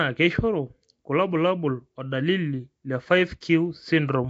naa keishoru kulo bulabol o dalili le 5q syndrome